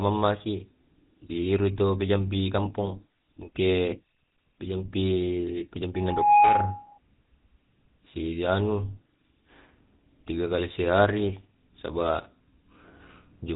lamammakki, di irito pajampi kampong ke pejampi pejampinna dokter. Si anu tiga kali sehari saba,